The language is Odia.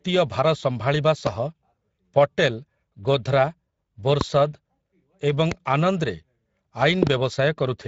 ବିତ୍ତୀୟ ଭାର ସମ୍ଭାଳିବା ସହ ପଟେଲ୍ ଗୋଧ୍‌ରା, ବୋର୍‌ସଦ୍‌ ଏବଂ ଆନନ୍ଦ୍‌ରେ ଆଇନ୍‌ ବ୍ୟବସାୟ କରୁଥିଲେ